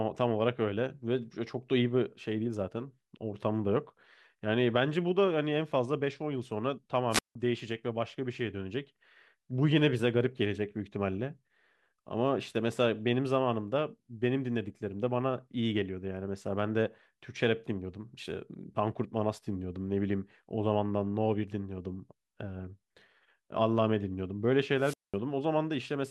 tam olarak öyle ve çok da iyi bir şey değil zaten. Ortamı da yok. Yani bence bu da hani en fazla beş on yıl sonra tamamen değişecek ve başka bir şeye dönecek. Bu yine bize garip gelecek büyük ihtimalle. Ama işte mesela benim zamanımda benim dinlediklerim de bana iyi geliyordu yani. Mesela ben de Türkçe rap dinliyordum. İşte Pankurt Manas dinliyordum. Ne bileyim o zamandan No bir dinliyordum. Ee, Allame dinliyordum. Böyle şeyler dinliyordum. O zaman da işte mesela